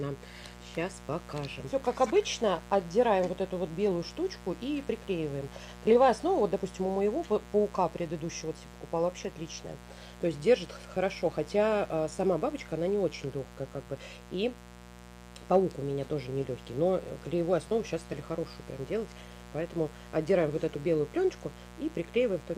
Сейчас покажем. Все как обычно. Отдираем вот эту вот белую штучку и приклеиваем. Клеевая основа, вот, допустим, у моего паука предыдущего цвета покупала вообще отличная. То есть держит хорошо. Хотя а, сама бабочка, она не очень легкая как бы. И Паук у меня тоже нелегкий, но клеевую основу сейчас стали хорошую прям делать, поэтому отдираем вот эту белую пленочку и приклеиваем в то